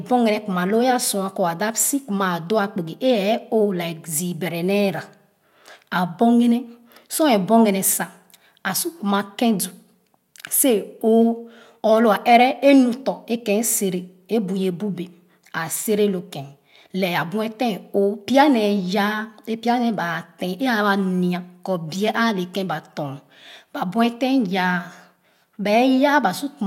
bogɛnɛ kpa loo é sua kɔ ada si kpaa a kpugi e ɛɛ lɛ zii bɛre naira a bogɛnɛ sor a bogɛnɛ sa a su kuma ken du see'a o'o ɔɔ lo a ɛrɛ e nu tɔ̄ e ken sere é bu ye bubee a sere lo ken lɛɛ a buɛfe o'o pya nee yaa pya nee ba te e a waa nia kɔ bie aa le ken ba tɔn ba buetem yaa bee yaa ba su kuma